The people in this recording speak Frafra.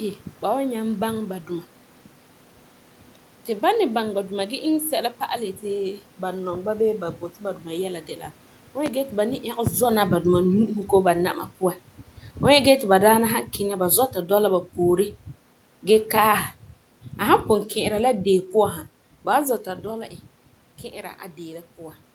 ba nyaŋɛ baŋɛ ba duma. Ti ba ni baŋɛ ba duma gee iŋɛ pa'alɛ yeti ba nɔŋɛ ba bii ba boti ba duma yele de la fu wan nyɛ gee ti ba ni ɛge zɔna ba duma nu'usin koo ba nama puan, hu nyɛ gee ti ba daana han kina ba zɔta dɔla ba poorin gee kaaha. A han pugum kɛ'ɛra deo puan ha ba wan zɔta dɔla e ke'era a deo puan.